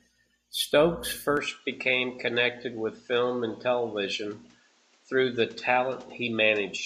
Stokes first became connected with Film and Television through the talent he managed.